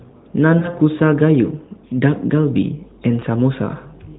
Nanakusa Gayu Dak Galbi and Samosa